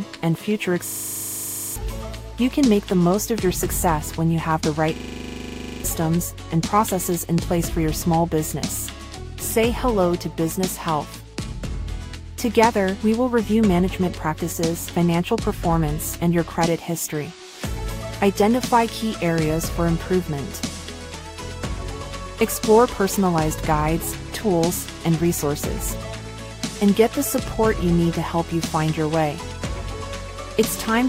and future You can make the most of your success when you have the right systems, and processes in place for your small business. Say hello to business health. Together, we will review management practices, financial performance, and your credit history. Identify key areas for improvement. Explore personalized guides, tools, and resources. And get the support you need to help you find your way. It's time